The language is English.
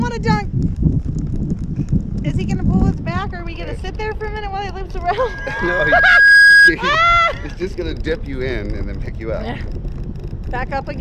want to dunk. Is he going to pull us back or are we going to sit there for a minute while he loops around? no, he, he, ah! he's just going to dip you in and then pick you up. Back up